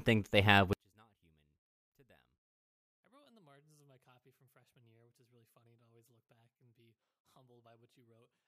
thing that they have which is not human to them i wrote in the margins of my copy from freshman year which is really funny to always look back and be humbled by what you wrote